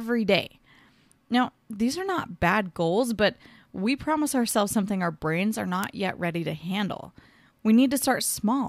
every day. Now, these are not bad goals, but we promise ourselves something our brains are not yet ready to handle. We need to start small.